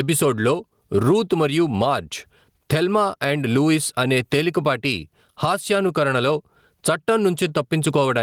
ఎపిసోడ్లో రూత్ మరియు Marge, Thelma and Louise అనే తేలికపాటి హాస్యానుకరణలో, చట్టం నుంచి తప్పించుకోవడానికి